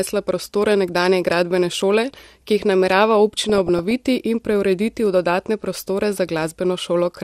prostore nekdanje gradbene šole, ki jih namerava občina obnoviti in preurediti v dodatne prostore za Glasbeno šolo